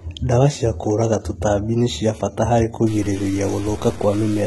Ndawa cia kũraga tũtambi nĩ cia bata harĩ kũgĩrĩrĩria gũthũka kwa mĩmera